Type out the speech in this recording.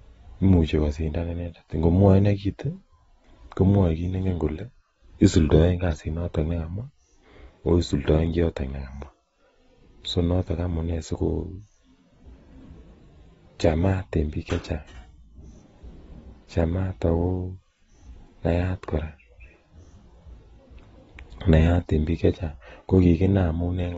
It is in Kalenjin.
imuchi kosindan inendet. Ngomwae ine kiit komwae kiit ne ingen kole isudaen kasit notok ne kamwa anan kosuldaen kiit notok ne kamwa. So, notok amune asikochamat en piik che chang' . Chamat ako naat kora. Naat en piik che chang'. Ko kikinai amun en